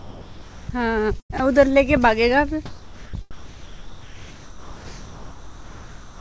हाँ उधर लेके भागेगा फिर